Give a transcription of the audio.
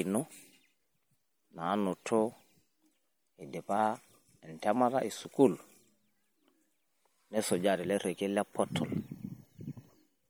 ino nanoto idipa entemata esukuul nisujaa telerieki le portal